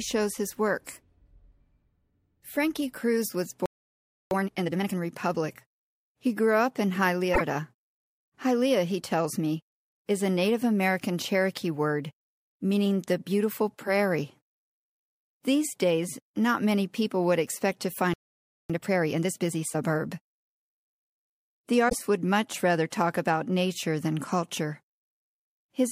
shows his work. Frankie Cruz was born in the Dominican Republic. He grew up in Hialeah, Florida. Hialeah, he tells me, is a Native American Cherokee word meaning the beautiful prairie. These days, not many people would expect to find a prairie in this busy suburb. The artist would much rather talk about nature than culture. His